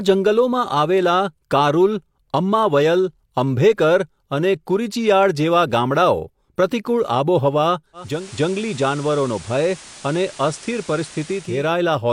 જંગલોમાં આવેલા, કારુલ, અમ્માવયલ, અંભેકર અને કુરીચિયાડ જેવા ગામડાંઓ, પ્રતિકૂળ આબોહવા, જંગલી જાનવરોનો ભય, અને, અસ્થિર પરિસ્થિતિથી, ઘેરાયેલા